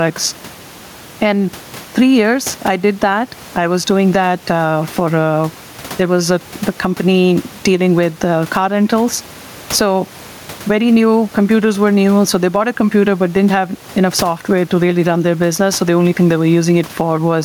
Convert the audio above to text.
products. And three years I did that. I was doing that uh, for a, there was a, a company dealing with uh, car rentals. So very new computers were new. So they bought a computer but didn't have enough software to really run their business. So the only thing they were using it for was